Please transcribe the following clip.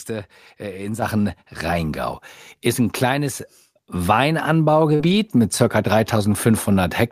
äh, in Sachen Rheingau. Ist ein kleines Weinanbaugebiet mit circa 3500